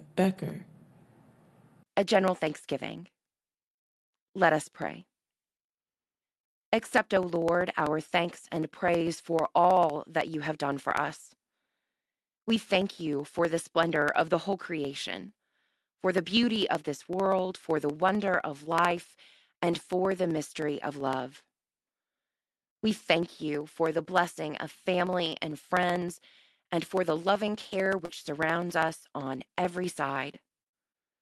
Becker. A General Thanksgiving. Let us pray. Accept, O Lord, our thanks and praise for all that you have done for us. We thank you for the splendor of the whole creation, for the beauty of this world, for the wonder of life, and for the mystery of love. We thank you for the blessing of family and friends and for the loving care which surrounds us on every side.